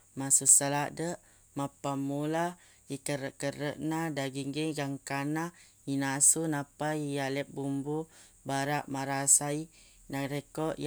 masussa laddeq mappammula ikereq-kereq na dagingnge gangkanna inasu nappa iyaleng bumbu baraq marasa i narekko